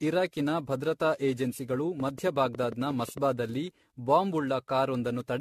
ಇರಾಕಿನ ಭದ್ರತಾ ಏಜೆನ್ಸಿಗಳು ಮಧ್ಯ ಬಾಗ್ದಾದ್ನ ಮಸ್ಬಾದಲ್ಲಿ ಬಾಂಬ್ ಉಳ್ಳ ಕಾರ್ ಒಂದನ್ನು